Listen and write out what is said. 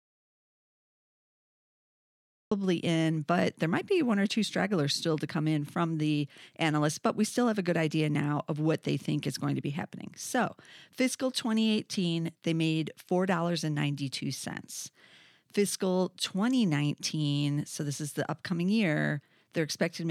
probably in, but there might be one or two stragglers still to come in from the analysts. But we still have a good idea now of what they think is going to be happening. So fiscal 2018, they made $4.92 fiscal 2019, so this is the upcoming year, they're expected to